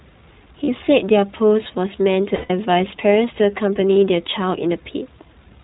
he said their post was meant to advise parents to accompany their child in the pit